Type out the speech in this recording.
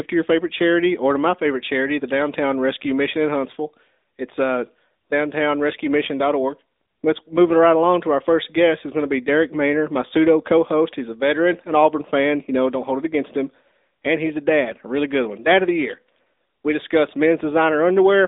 to your favorite charity or to my favorite charity, the Downtown Rescue Mission in Huntsville. It's uh, downtownrescuemission.org. Let's move it right along to our first guest is going to be Derek Maynor, my pseudo co-host. He's a veteran, an Auburn fan. You know, don't hold it against him. And he's a dad, a really good one, dad of the year. We discuss men's designer underwear,